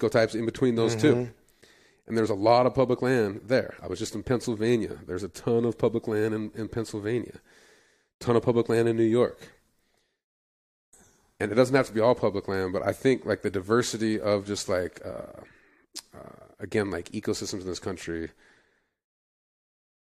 ecotypes in between those mm-hmm. two. And there's a lot of public land there. I was just in Pennsylvania. There's a ton of public land in, in Pennsylvania, ton of public land in New York. And it doesn't have to be all public land, but I think like the diversity of just like, uh, uh, again, like ecosystems in this country